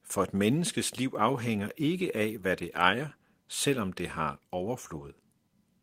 for et menneskes liv afhænger ikke af, hvad det ejer, selvom det har overflod.